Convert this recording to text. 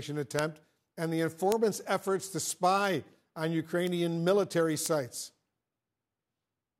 attempt and the informant's efforts to spy on Ukrainian military sites?